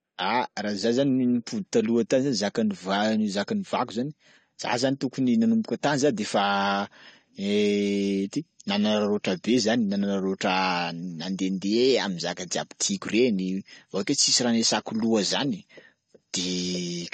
Ah, raha za zany no nipody taloha tany zany zaka nova- zaka novako zany za zany tokony nanomboka tany za de fa ty nanararaotra be zany nanararaotra nandendeha am'zaka jiaby tiako reny hakeo tsisy raha niasako loha zany de